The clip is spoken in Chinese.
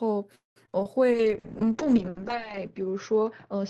候我会嗯不明白，比如说呃